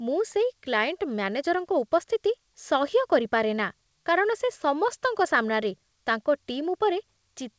ମୁଁ ସେଇ କ୍ଲାଏଣ୍ଟ ମ୍ୟାନେଜରଙ୍କ ଉପସ୍ଥିତି ସହ୍ୟ କରିପାରେନା କାରଣ ସେ ସମସ୍ତଙ୍କ ସାମ୍ନାରେ ତାଙ୍କ ଟିମ୍ ଉପରେ